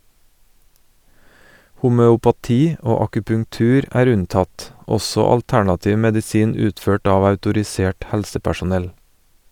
Homøopati og akupunktur er unntatt, også alternativ medisin utført av autorisert helsepersonell.